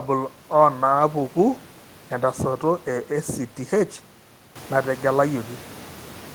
onaapuku entasato eACTH nategelayioki?